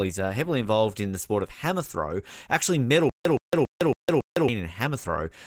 He's uh, heavily involved in the sport of hammer throw, actually medalled in hammer throw.